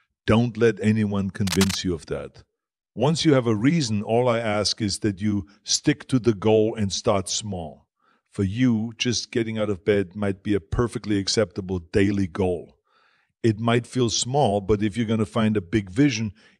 Don't let anyone convince you of that. Once you have a reason, all I ask is that you stick to the goal and start small for you, just getting out of bed might be a perfectly acceptable daily goal. It might feel small, but if you're going to find a big vision,